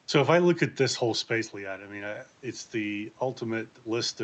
So if I look at this whole space, Liat, I mean, I, it's the ultimate list of